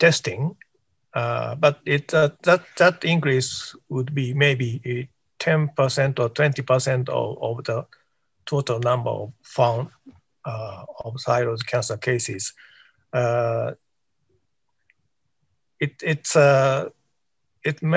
testing, uh, but it, uh, that, that increase would be maybe 10% or 20% of, of the total number of found uh, of thyroid cancer cases. Uh, it, it's uh,